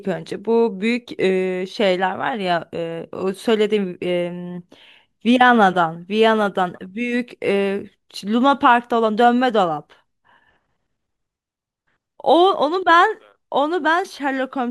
önce. Bu büyük e, şeyler var ya e, o söylediğim e, Viyana'dan, Viyana'dan büyük e, Luna Park'ta olan dönme dolap. O onu ben onu ben Sherlock